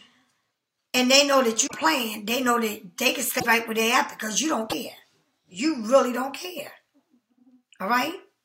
and they know that playing, they know that they can stay right where they at because you don't care. You really don't care. All right?